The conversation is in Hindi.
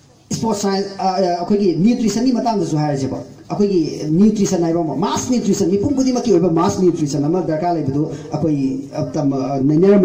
स्पोर्ट्स साइन्स अखोगी न्यूट्रिशन नि मताम दसु हायर जेबो अखोगी न्यूट्रिशन आइबो मास न्यूट्रिशन मिपुम कुदि मकि होइबो मास न्यूट्रिशन अम दरका लेबदो अखोई अबतम ननेर